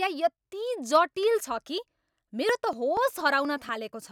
यति जटिल छ कि मेरो त होस हराउन थालेको छ!